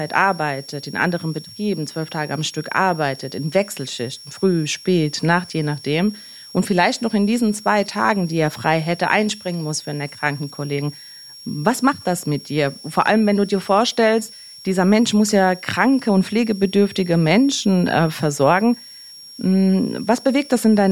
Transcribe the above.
arbeitet, in anderen Betrieben zwölf Tage am Stück arbeitet, in Wechselschichten, früh, spät, Nacht, je nachdem, und vielleicht noch in diesen zwei Tagen, die er frei hätte, einspringen muss für einen erkrankten Kollegen. Was macht das mit dir? Vor allem, wenn du dir vorstellst, dieser Mensch muss ja kranke und pflegebedürftige Menschen äh, versorgen. Hm, was bewegt das in deinem